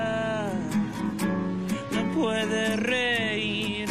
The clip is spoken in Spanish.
puede reír,